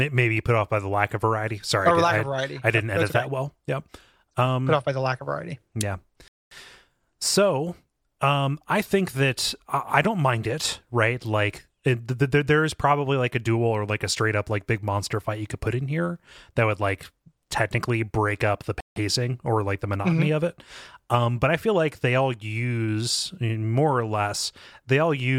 Maybe put off by the lack of variety. Sorry, or I, lack I, of variety. I didn't edit that well. Yep. Um, put off by the lack of variety. Yeah. So um, I think that I, don't mind it, right? Like, it, th- th- there is probably like a duel or like a straight up like big monster fight you could put in here that would like technically break up the pacing or like the monotony mm-hmm. of it. Um, but I feel like they all use more or less they all use